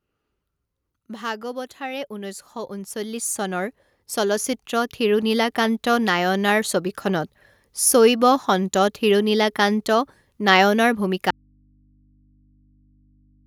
ভাগবথাৰে ঊনৈছ শ ঊনচল্লিছ চনৰ চলচ্চিত্ৰ থিৰূনীলাকান্ত নায়নাৰ ছবিখনত চৈব সন্ত থিৰূনীলাকান্ত নায়নাৰ ৰ ভূমিকা